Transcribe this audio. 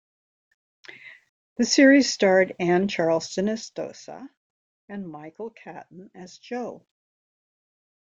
The series starred Anne Charleston as Dossa and Michael Caton as Joe.